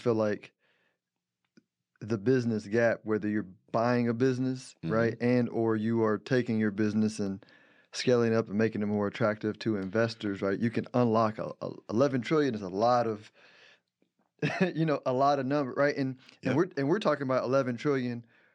feel like the business gap whether you're buying a business mm-hmm. right and or you are taking your business and scaling up and making it more attractive to investors right you can unlock a, a 11 trillion is a lot of you know a lot of number right and yeah. and we're and we're talking about 11 trillion